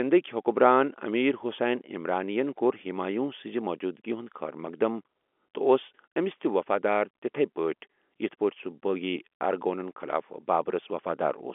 سِندٕھ كہِ حُکمران امیر حسین عمرانی ین کوٚر ہمایوٕں سنزِ موٗجوٗدگی ہُنٛد خٲرمقدم تہٕ اوس أمِس تہِ وفادار تِتھے پٲٹھہِ یِتھ پٲٹھۍ سُہ بٲغی ارغونن خلاف بابرس وفادار اوس